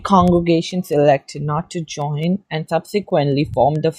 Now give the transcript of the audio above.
congregations elected not to join, and subsequently formed the